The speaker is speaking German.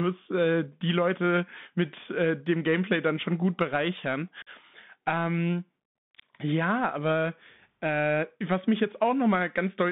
äh, die Leute mit äh, dem Gameplay dann schon gut bereichern. Ähm, ja, aber äh, was mich jetzt auch nochmal ganz doll